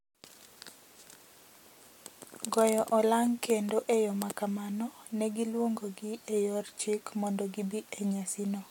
goyo olang’ kendo e yo ma kamano ne giluongogi e yor chik mondo gibi e nyasino.